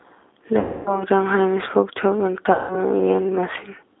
Udang Hainanese Pork Chop and Tauge Ikan Masin